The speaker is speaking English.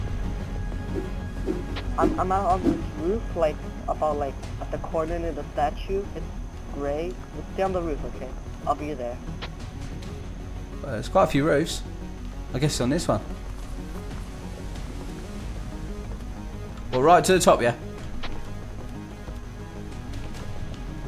I'm, I'm out on this roof, like, about like, at the corner near the statue. It's gray. stay on the roof, okay? I'll be there. Well, uh, there's quite a few roofs. I guess it's on this one. Well, right to the top, yeah.